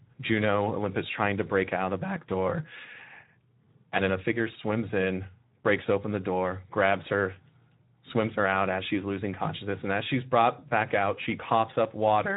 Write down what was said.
Juno, Olympus trying to break out of the back door. And then a figure swims in, breaks open the door, grabs her, swims her out as she's losing consciousness. And as she's brought back out, she coughs up water.